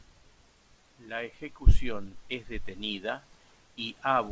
La ejecución es detenida, y Abu